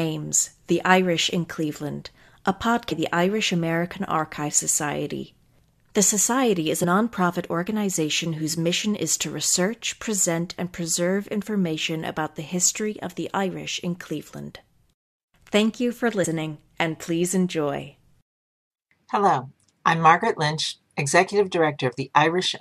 Names, The Irish in Cleveland, a podcast the Irish American Archive Society. The Society is a nonprofit organization whose mission is to research, present, and preserve information about the history of the Irish in Cleveland. Thank you for listening, and please enjoy. Hello, I'm Margaret Lynch, Executive Director of the Irish